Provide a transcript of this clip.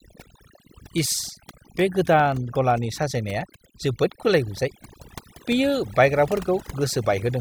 इस, बे गोदान गलानि साजायनाया जोबोद गुलाय-गुजाय! बेयो बायग्राफोरखौ गोसो बायहोदों।